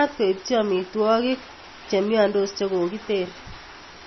koiibchi amitwogiik chemyantoos chekokiteer